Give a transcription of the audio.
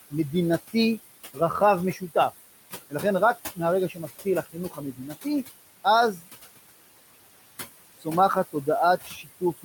מדינתי רחב משותף. ולכן רק מהרגע שמתחיל החינוך המדינתי, אז צומחת תודעת שיתוף